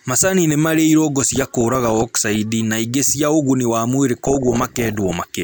Macani nĩmarĩ irũngo cia kũraga oksaidi na ingĩ cia ũguni wa mwĩlĩ koguo makendwo makĩria